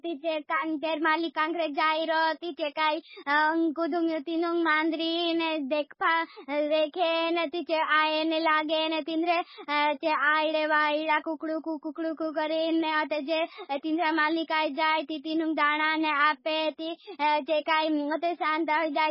ती जे कांग तेर माली कांग रेख जाई रो ती। जे काई कुधुं ती नुंग मांधरीन देख भाव रेखेन ती जे आयन लागेन। ती जे आईड़े वाईड़ा कुखडु कुखडु कुखडु करेन जे। ती जे माली काई जाई ती ती नुंग दानान अप ती जे काई अथे। शान्त अहिजायं